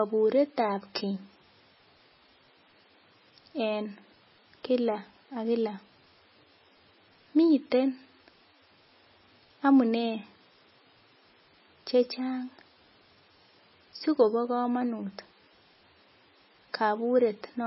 koburetab Keny en Kila ak Kila miten amune chechang sikobo komonut koburet